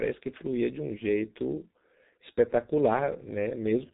que fluía de um jeito espetacular, né? Mesmo que